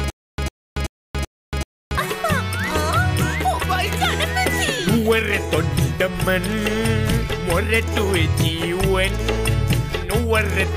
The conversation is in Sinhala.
නුවර තොට්ටමන් මොරටුවේ ජීවන් නුවර